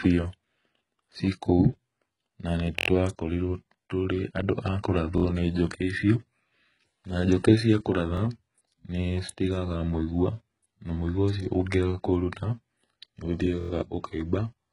ciĩ kũu na nĩ twakorirwo tũrĩ andũ a kũrathwo nĩ njũkĩ icio, na njũkĩ cia kũratha nĩ citigaga mũigua na mũigua ũcio ũngĩaga kũũruta nĩ ũthiaga ũkaimba